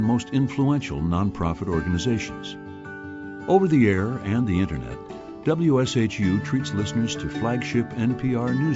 most influential nonprofit organizations. Over the air and the internet, WSHU treats listeners to flagship NPR news